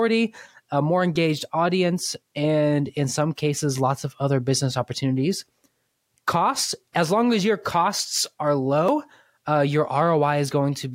authority, a more engaged audience, and in some cases, lots of other business opportunities. Costs, as long as your costs are low, uh, your ROI is going to